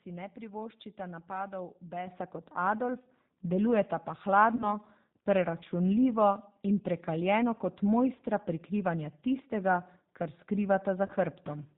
si ne privoščita napadov besa kot Adolf, delujeta pa hladno, preračunljivo in prekaljeno kot mojstra prikrivanja tistega, kar skrivata za hrbtom.